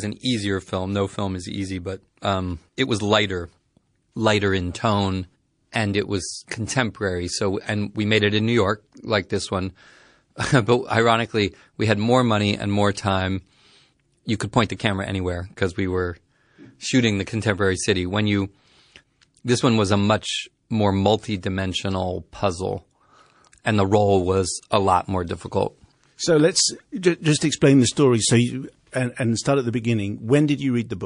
an easier film. No film is easy, but um, it was lighter, lighter in tone, and it was contemporary. So, and we made it in New York, like this one. but ironically, we had more money and more time. You could point the camera anywhere because we were shooting the contemporary city when you this one was a much more multi-dimensional puzzle and the role was a lot more difficult so let's j- just explain the story so you and, and start at the beginning when did you read the